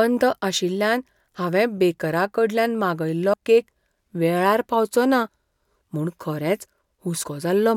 बंद आशिल्ल्यान हांवें बेकराकडल्यान मागयल्लो केक वेळार पावचो ना म्हूण खरेंच हुसको जाल्लो